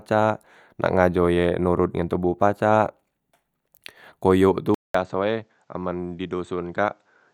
pacak, nak ngajo ye nurut ngen toboh pacak. Koyok tu biaso e amen di doson kak